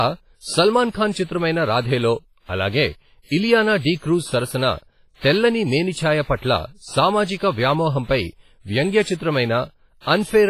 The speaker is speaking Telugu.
సల్మాన్ ఖాన్ చిత్రమైన రాధేలో, అలాగే ఇలియానా డి'క్రూజ్ సరసన తెల్లని మేనిఛాయ పట్ల సామాజిక వ్యామోహంపై వ్యంగ్య చిత్రమైన అన్ఫెయిర్